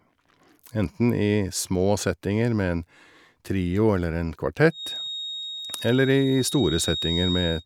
Enten i små settinger med en trio eller en kvartett, eller i store settinger med